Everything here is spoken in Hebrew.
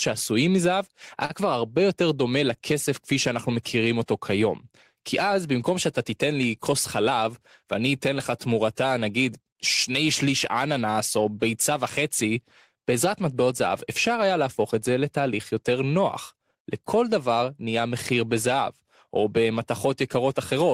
שעשויים מזהב היה כבר הרבה יותר דומה לכסף כפי שאנחנו מכירים אותו כיום. כי אז במקום שאתה תיתן לי כוס חלב ואני אתן לך תמורתה נגיד שני שליש אננס או ביצה וחצי, בעזרת מטבעות זהב אפשר היה להפוך את זה לתהליך יותר נוח. לכל דבר נהיה מחיר בזהב, או במתכות יקרות אחרות